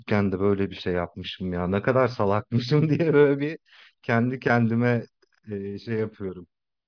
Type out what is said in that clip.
çocukken de böyle bir şey yapmışım ya. Ne kadar salakmışım diye böyle bir kendi kendime e, şey yapıyorum.